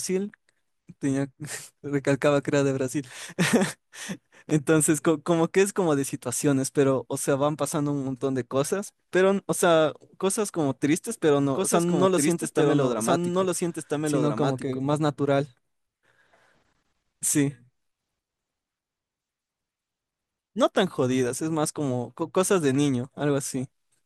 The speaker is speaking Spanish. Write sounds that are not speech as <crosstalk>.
Brasil, tenía, <laughs> recalcaba que era de Brasil. <laughs> Entonces, co- como que es como de situaciones, pero, o sea, van pasando un montón de cosas, pero, o sea, cosas como tristes, pero no, o sea, no lo sientes tan melodramático, sino como que más natural. Sí. No tan jodidas, es más como co- cosas de niño, algo así.